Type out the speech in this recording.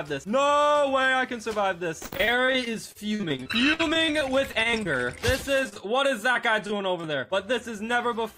this. No way I can survive this. Aery is fuming. Fuming with anger. This is, what is that guy doing over there? But this is never before